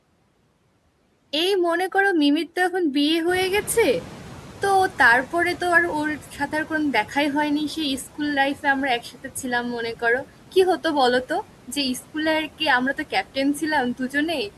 এই মনে করো মিমির তো এখন বিয়ে হয়ে গেছে তো তারপরে তো আর ওর সাথে আর কোনো দেখাই হয়নি সেই স্কুল লাইফে আমরা একসাথে ছিলাম মনে করো কি হতো বলো তো যে স্কুলে আর কি আমরা তো ক্যাপ্টেন ছিলাম দুজনেই